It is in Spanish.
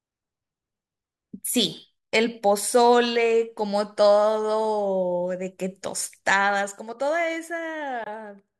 Sí, el pozole, como todo, de que tostadas, como toda esa